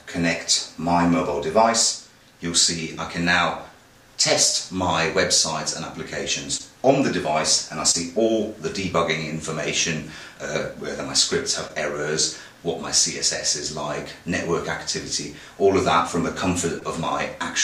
connect my mobile device, you'll see I can now test my websites and applications on the device and I see all the debugging information, uh, whether my scripts have errors, what my CSS is like, network activity, all of that from the comfort of my actual